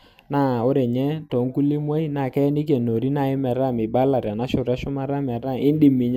atumia tenkae rishata indim ninye